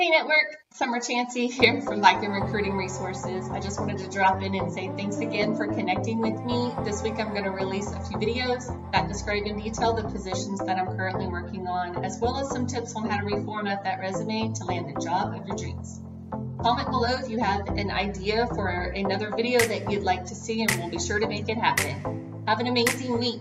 Hey network, Summer Chancey here from and Recruiting Resources. I just wanted to drop in and say thanks again for connecting with me. This week I'm going to release a few videos that describe in detail the positions that I'm currently working on, as well as some tips on how to reformat that resume to land the job of your dreams. Comment below if you have an idea for another video that you'd like to see and we'll be sure to make it happen. Have an amazing week.